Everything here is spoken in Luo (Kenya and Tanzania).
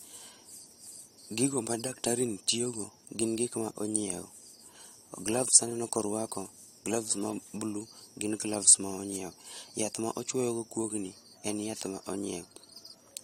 gigo ma daktari ni tiyo go gin gik monyiew. Gloves aneno ka orwako, gloves ma blue, gin gloves monyiew, yath mochuoyo go guogni en yath ma onyiew.